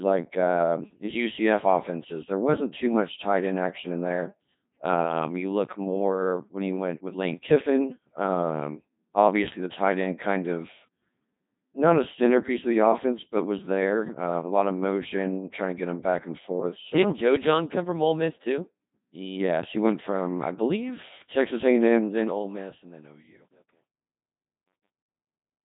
like uh, his UCF offenses, there wasn't too much tight end action in there. Um, you look more when he went with Lane Kiffin. Um, obviously, the tight end kind of not a centerpiece of the offense, but was there uh, a lot of motion trying to get him back and forth. So. Didn't Joe Jon come from Ole Miss too? Yes, he went from I believe Texas A&M, then Ole Miss, and then OU. Okay, so he's had quite a little